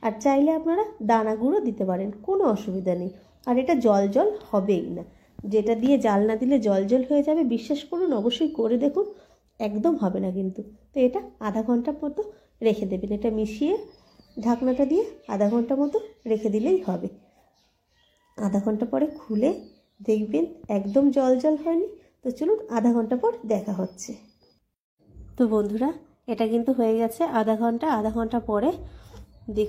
আর চাইলে আপনারা দানা গুঁড়ো দিতে পারেন কোনো অসুবিধা নেই আর এটা জল জল হবেই না যেটা দিয়ে জাল না দিলে জল জল হয়ে যাবে বিশ্বাস করুন অবশ্যই করে দেখুন একদম হবে না কিন্তু তো এটা আধা ঘন্টার মতো রেখে দেবেন এটা মিশিয়ে ঢাকনাটা দিয়ে আধা ঘন্টা মতো রেখে দিলেই হবে আধা ঘন্টা পরে খুলে দেখবেন একদম জল জল হয়নি তো চলুন আধা ঘন্টা পর দেখা হচ্ছে তো বন্ধুরা এটা কিন্তু হয়ে গেছে আধা ঘন্টা আধা ঘন্টা পরে